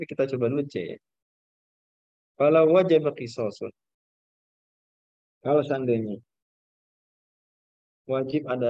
kita coba dulu C. Kalau wajib kisosun. Kalau seandainya wajib ada